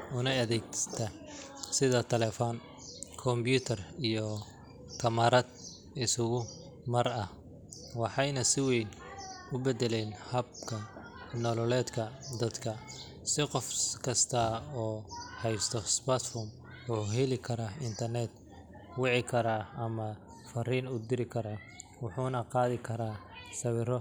una adeegta sida taleefan, kombiyuutar iyo kamarad isku mar ah, waxayna si weyn u beddeleen hab nololeedka dadka. Qof kasta oo haysta smartphone wuxuu heli karaa internet, wici kara ama fariin diri kara, wuxuu qaadan karaa sawirro